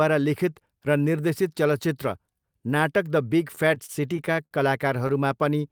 लिखित र निर्देशित चलचित्र नाटक द बिग फ्याट सिटीका कलाकारहरूमा पनि